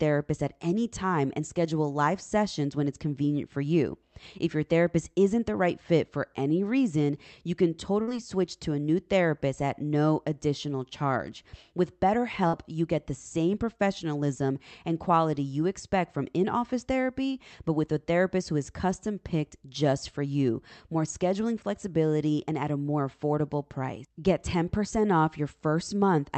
therapist at any time and schedule live sessions when it's convenient for you. If your therapist isn't the right fit for any reason, you can totally switch to a new therapist at no additional charge. With BetterHelp, you get the same professionalism and quality you expect from in office therapy, but with a therapist who is custom picked just for you, more scheduling flexibility, and at a more affordable price. Get 10% off your first month